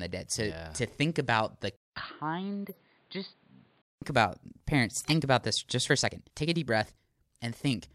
the dead. So yeah. to think about the kind, just think about parents. Think about this just for a second. Take a deep breath, and think